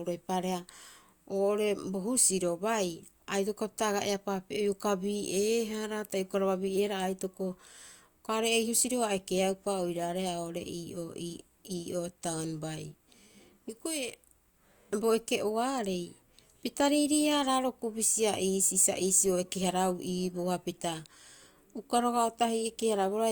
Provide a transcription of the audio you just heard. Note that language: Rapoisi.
eipaareha, oo'ore bo husiro bai a itokopapita aga eapaapieu. Ioka bii'eehara, ta iokaraba bii'eehara aitoko. Uka arei husiro a ekeaupa oiraareha oo'ore ii'oo, ii'oo taun bai. Hioko'i bo eke'uaarei, pita riirii- haraaroo kubisi'a iisii, sa iisio oeke- haraau iiboo, hapita, uka roga'a o tahii eke- haraboroo